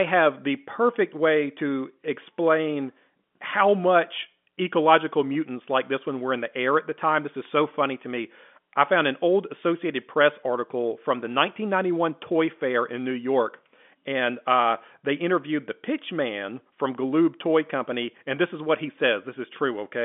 have the perfect way to explain how much ecological mutants like this one were in the air at the time. This is so funny to me. I found an old Associated Press article from the 1991 Toy Fair in New York. And uh, they interviewed the pitch man from Galoob Toy Company. And this is what he says. This is true, okay?